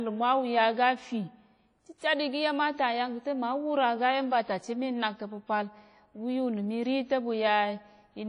alimwá uya gafi chichat igiyem ata yangta̱ te ma wur agayem vata chit minag ka̱pa̱pal ɓuyu nəm iri te ɓuya